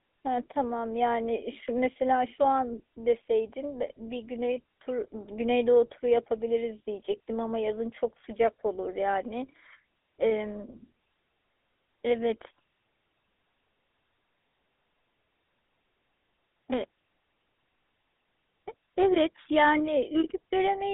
Ha, tamam yani şu, mesela şu an deseydin be- bir güney tur, güneydoğu turu yapabiliriz diyecektim ama yazın çok sıcak olur yani. Ee, evet. Evet yani ürküp göremen